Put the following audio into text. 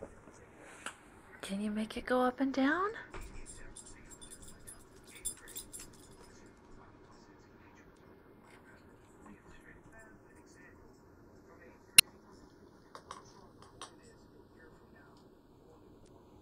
Can you make it go up and down?